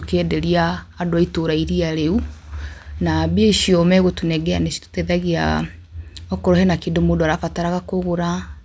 tũkĩenderia andũ a itũũra iria rĩũ, na mbia icio megũtũnengera nĩ citũteithagia okorwo hena kindũ mũndũ arabataraga kũgũra,